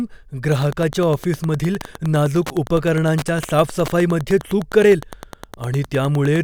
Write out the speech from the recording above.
ग्राहकाच्या ऑफिसमधील नाजूक उपकरणांच्या साफसफाईमध्ये चूक करेल आणि त्यामुळे